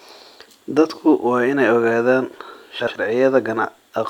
Dadku waa inay ogaadaan sharciyada